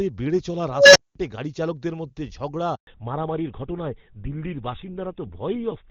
বেড়ে চলা গাড়িচালকদের মধ্যে ঝগড়া মারামারির ঘটনায় দিল্লির বাসিন্দারা তো ভয়েই অস্থির।